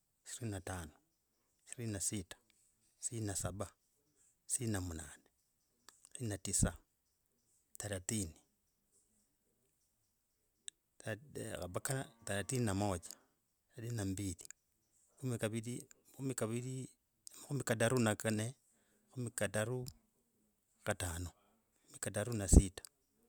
ishirini na tano, ishirini na sita, ishirini na saba, ishirini na munane, ishirini na tisa, thelathini, thelathini na moja, thelathini na mbili. Makhumi kaviri, makhumi kataru na kanne, makhumi kataru katano, kataru na sita,